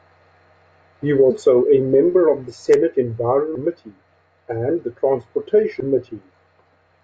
He was also a member of the Senate Environment Committee and the Transportation Committee.